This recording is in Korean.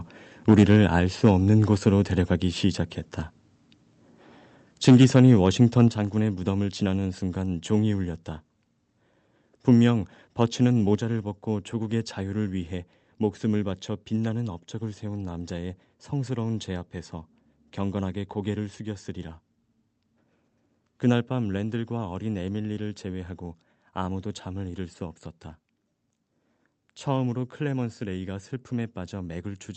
우리를 알 수 없는 곳으로 데려가기 시작했다. 증기선이 워싱턴 장군의 무덤을 지나는 순간 종이 울렸다. 분명 버츠는 모자를 벗고 조국의 자유를 위해 목숨을 바쳐 빛나는 업적을 세운 남자의 성스러운 제 앞에서 경건하게 고개를 숙였으리라. 그날 밤 랜들과 어린 에밀리를 제외하고 아무도 잠을 이룰 수 없었다. 처음으로 클레먼스 레이가 슬픔에 빠져 맥을 주지